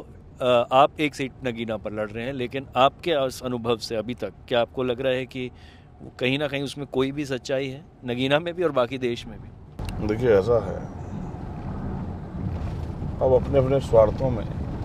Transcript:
आप एक सीट नगीना पर लड़ रहे हैं लेकिन आपके अनुभव से अभी तक क्या आपको लग रहा है कि कहीं ना कहीं उसमें कोई भी सच्चाई है नगीना में भी और बाकी देश में भी देखिए ऐसा है अब अपने अपने स्वार्थों में हम्म।